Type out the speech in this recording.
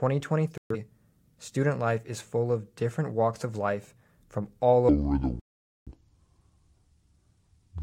2023, student life is full of different walks of life from all over the